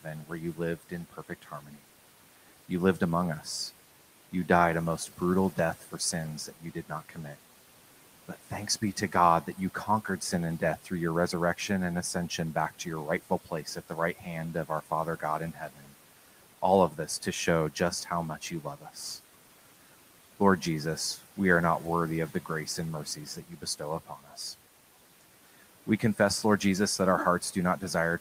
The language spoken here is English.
heaven, where you lived in perfect harmony. You lived among us. You died a most brutal death for sins that you did not commit. But thanks be to God that you conquered sin and death through your resurrection and ascension back to your rightful place at the right hand of our Father God in heaven. All of this to show just how much you love us. Lord Jesus, we are not worthy of the grace and mercies that you bestow upon us. We confess, Lord Jesus, that our hearts do not desire to